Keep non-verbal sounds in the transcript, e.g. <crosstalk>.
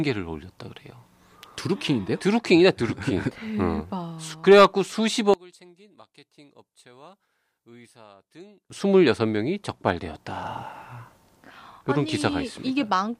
개를 올렸다 그래요. 드루킹인데요? 드루킹이다 드루킹. 응. <laughs> 어. 그래갖고 수십억을 챙긴 마케팅 업체와 의사 등 26명이 적발되었다. 이런 기사가 있습니다. 이게